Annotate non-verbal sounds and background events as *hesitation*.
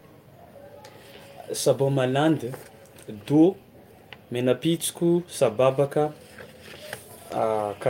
Sabô manandy: dô, menapitsoko, sababaka *noise* *hesitation*